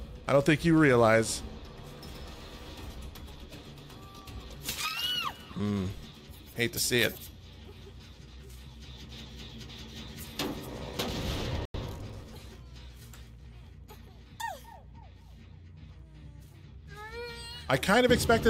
I don't think you realize. Hmm. Hate to see it. I kind of expected